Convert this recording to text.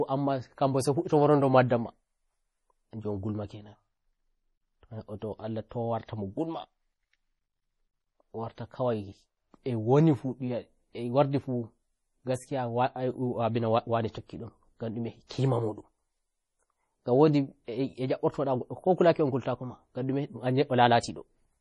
amma kadibo sai mo fu'ita mo rondo mo waddan mahanjum won ngulma kenanneddo ndon Allah to warta mo gulmawarta kawai e wonifu ndun wi'a e wardi fu gaskiya ah abinan "wa wane" tokki ndumgam ndume kima mudumngam wodi e e ejamborta nda ndum goddo ko kulaki on kultako mangam ndumendum andi neddi lalatidotoh